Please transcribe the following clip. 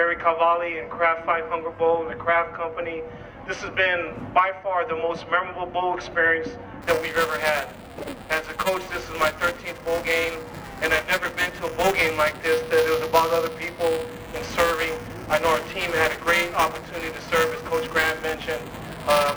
Gary Cavalli and Kraft Fight Hunger Bowl and the Kraft Company. This has been by far the most memorable bowl experience that we've ever had. As a coach, this is my 13th bowl game, and I've never been to a bowl game like this that it was about other people and serving. I know our team had a great opportunity to serve, as Coach Graham mentioned, uh,